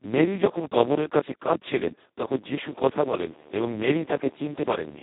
Marie যখন কবরের কাছে কাঁদছিলেন তখন যীষূ কথা বলেন এবং মেরী তাকে চিনতে পারেননি